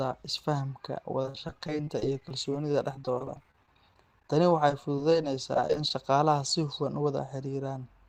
isfahamka, wada-shaqeynta, iyo kalsoonida dhexdooda. Tani waxay fududeyneysaa in shaqaalaha si hufan u wada xiriiraan,